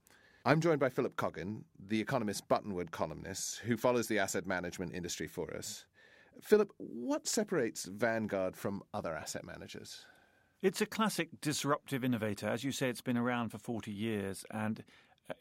I'm joined by Philip Coggan, the Economist Buttonwood columnist who follows the asset management industry for us. Philip, what separates Vanguard from other asset managers? It's a classic disruptive innovator. As you say, it's been around for 40 years and